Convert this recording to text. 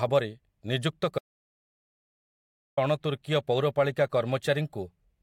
ଭାବରେ ନିଯୁକ୍ତ ଅଣତୁର୍କୀୟ ପୌରପାଳିକା କର୍ମଚାରୀଙ୍କୁ